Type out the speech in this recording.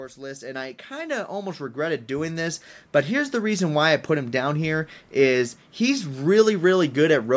horse list, and I kind of almost regretted doing this. But here's the reason why I put him down here: is he's really, really good at